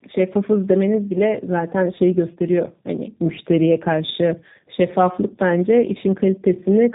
şeffafız demeniz bile zaten şeyi gösteriyor. Hani müşteriye karşı şeffaflık bence işin kalitesini